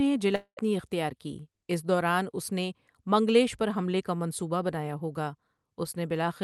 نے جلاوطنی اختیار کی، اس دوران اس نے منگلیش پر حملے کا منصوبہ بنایا ہوگا، اس نے بالآخر